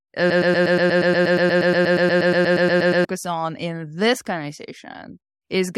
uh, focus on in this conversation is